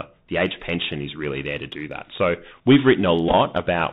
The age pension is really there to do that. So we've written a lot about